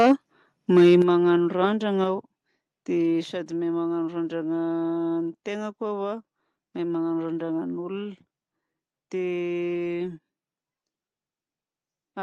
mahay magnano randrana aho dia sady mahay magnao randrana ny tenako aho no mahay magnano randrana nen'olona.